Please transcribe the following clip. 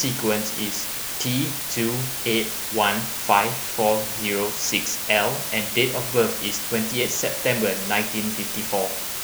sequence is T two eight one five four zero six L and date of birth is twenty eight September nineteen fifty four